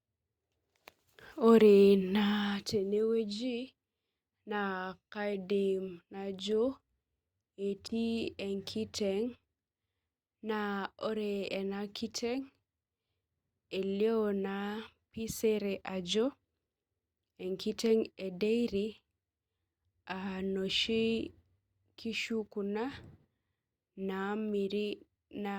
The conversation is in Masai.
Ore ena tenewueji na kaidim najo eti enkiteng naa ore ena kiteng elio naa sere ajo wnkiteng ee dairy inoshi kishu kuna